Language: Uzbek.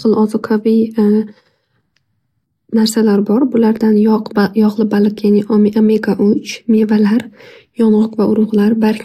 xil zuqaviy narsalar bor. Bulardan yog'li baliq yani omega uch mevalar, yong'oq va urug'lar balki